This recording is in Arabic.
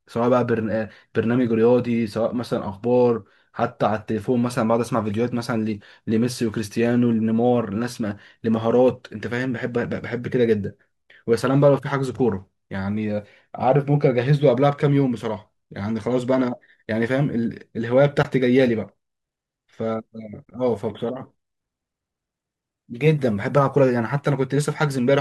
سواء بقى برن... آه، برنامج رياضي سواء مثلا اخبار حتى على التليفون مثلا بقعد اسمع فيديوهات مثلا ل... لميسي وكريستيانو لنيمار لناس ما... لمهارات انت فاهم بحب بحب كده جدا ويا سلام بقى لو في حجز كوره يعني عارف ممكن اجهز له قبلها بكام يوم بصراحه يعني خلاص بقى انا يعني فاهم ال... الهوايه بتاعتي جايه لي بقى ف اه فبصراحه جدا بحب العب كوره يعني حتى انا كنت لسه في حجز امبارح